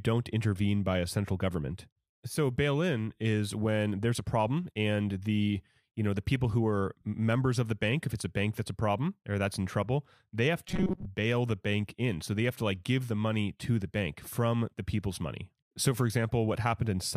don't intervene by a central government. So bail in is when there's a problem and the you know the people who are members of the bank if it's a bank that's a problem or that's in trouble they have to bail the bank in so they have to like give the money to the bank from the people's money so for example what happened in